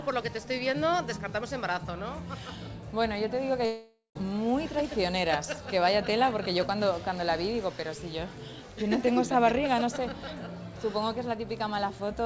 por lo que te estoy viendo, descartamos embarazo, ¿no? Bueno, yo te digo que hay muy traicioneras, que vaya tela, porque yo cuando, cuando la vi digo, pero si yo, yo no tengo esa barriga, no sé. Supongo que es la típica mala foto